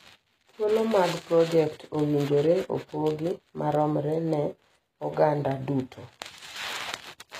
Thuolo mag projekt owinjore opogi maromre ne oganda duto